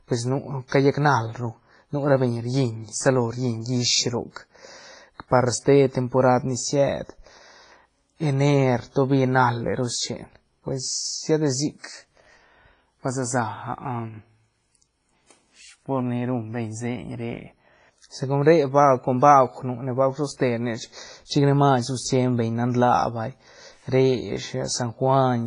pues nu ru callac nal ru nu ra bel riiñ rsalo riiñ llish roc par ste temporad ni sied ener tobi naleru chen pues lla de sic ba se sa por ni rum beñ seiñ re segun re bauj com bauj nu ne bauj toste ne chic- chicne mas ru rseñ beñ nan laa vay re sah san juañ